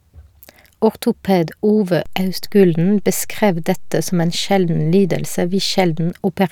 Ortoped Ove Austgulen beskrev dette som en "sjelden lidelse vi sjelden